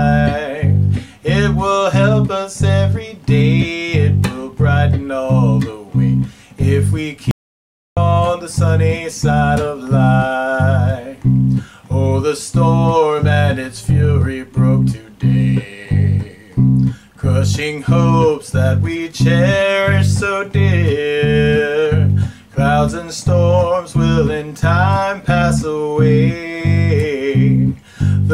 life. It will help us every day. It will brighten all the way. If we on the sunny side of life. Oh, the storm and its fury broke today. Crushing hopes that we cherish so dear. Clouds and storms will in time.